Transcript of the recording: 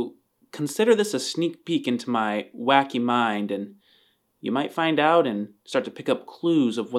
consider this a sneak peek into my wacky mind, and you might find out and start to pick up clues of